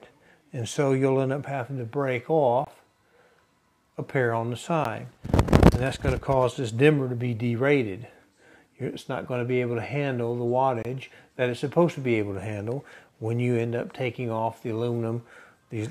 And so you'll end up having to break off a pair on the side. And that's going to cause this dimmer to be derated. It's not going to be able to handle the wattage that it's supposed to be able to handle when you end up taking off the aluminum, these